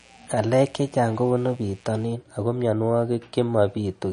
Ng'alek chechang' kopunu pitonin ako mianwogik che mapitu